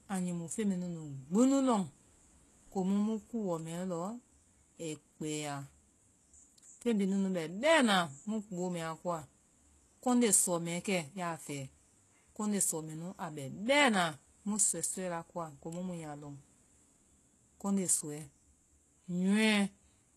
a nyi mui fen mɛɛ nunu gbi nu lɔ. komu mu kuuɔ mɛɛ lɔ, ai kpɛɛya feŋ bihi nunu bɛ bɛɛna, mu kpoo mɛɛya kowa. Kɔnde sɔ mɛɛ kɛ i yaa fɛɛ, kɔndɛ sɔ mɛ nu, a bɛ bɛɛna mu suye suyɛɛ la koa, kɛ mu mu yaa lɔn, kɔnde sɔɛ, nyɔɔɛ,